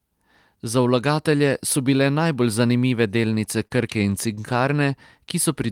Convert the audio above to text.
Za vlagatelje so bile najbolj zanimive delnice Krke in Cinkarne, ki so